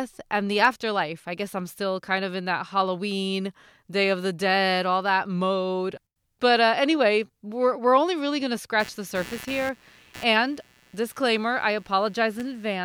and the afterlife. I guess I'm still kind of in that Halloween, Day of the Dead, all that mode. But uh, anyway, we're, we're only really going to scratch the surface here. And disclaimer I apologize in advance